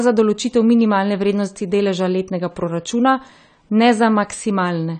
za določitev minimalne vrednosti deleža letnega proračuna, ne za maksimalne.